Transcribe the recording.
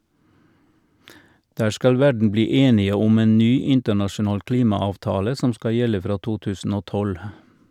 Der skal verden bli enige om en ny internasjonal klimaavtale som skal gjelde fra 2012.